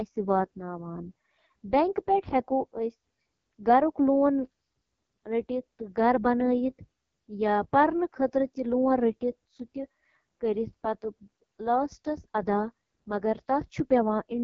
کھٮ۪ن